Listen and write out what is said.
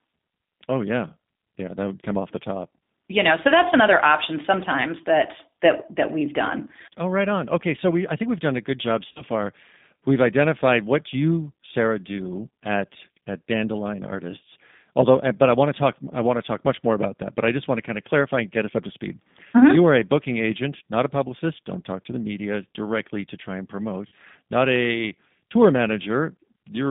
Oh yeah, yeah, that would come off the top you know so that's another option sometimes that that that we've done oh right on okay so we i think we've done a good job so far we've identified what you sarah do at at Dandelion Artists. Although, but I want to talk. I want to talk much more about that. But I just want to kind of clarify and get us up to speed. Mm-hmm. You are a booking agent, not a publicist. Don't talk to the media directly to try and promote. Not a tour manager. Your